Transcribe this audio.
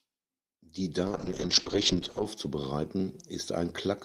Die Daten entsprechend aufzubereiten, ist ein Klacks